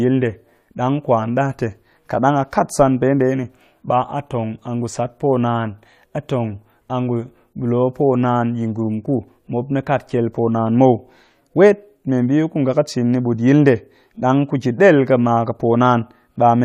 yil ndee ɗang kwan ɗa te kat dang a kaat san pee ndee ni ɓa tong a ngu sat poo naan a tong a ngu loo poo naan yi ngurum ku mop ni kaat kyel poo naan muw, wet membii ku nga ƙɨ cin ni digin yil ndee dang ku ki ɗel ka ma ƙɨ poo naan, ɓa